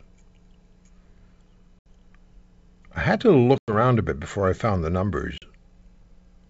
I had to look around a bit before I found the numbers.